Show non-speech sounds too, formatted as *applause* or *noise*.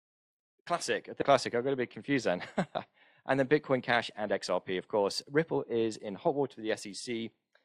Classic, Ethereum Classic. I got a bit confused then. *laughs* and then Bitcoin Cash and XRP, of course. Ripple is in hot water with the SEC